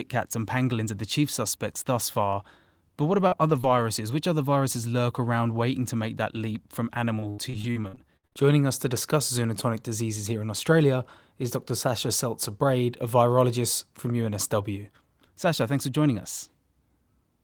cats and pangolins are the chief suspects thus far, but what about other viruses? Which other viruses lurk around waiting to make that leap from animal to human? Joining us to discuss zoonotonic diseases here in Australia is Dr. Sacha Stelzer-Braid, a virologist from UNSW. Sacha, thanks for joining us.